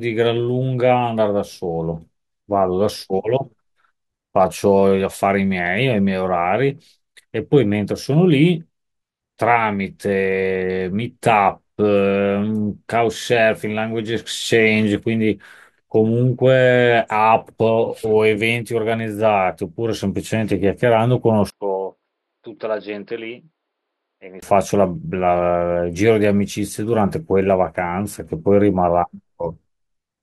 di gran lunga andare da solo. Vado da solo, faccio gli affari miei, ho i miei orari e poi mentre sono lì, tramite Meetup, ehm, Couchsurfing, Language Exchange, quindi comunque app o eventi organizzati, oppure semplicemente chiacchierando, conosco tutta la gente lì e mi faccio la- la- il giro di amicizie durante quella vacanza che poi rimarrà. ecco.